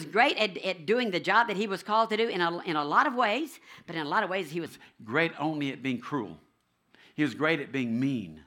great at, at doing the job that he was called to do in a, in a lot of ways, but in a lot of ways, he was great only at being cruel. He was great at being mean.